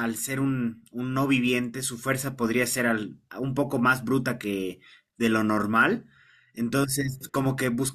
al ser un, un no viviente, su fuerza podría ser al- un poco más bruta que de lo normal. Entonces, como que buscaría,